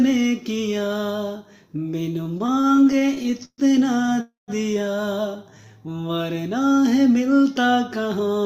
ने किया बिन मांगे इतना दिया वरना है मिलता कहाँ